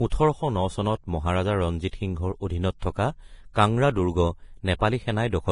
১৮০৯ চনত মহাৰাজা ৰঞ্জীত সিংহৰ অধীনত থকা কাংৰা দুৰ্গ নেপালী সেনাই দখল